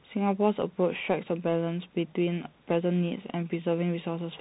Singapore's approach strikes A balance between present needs and preserving resources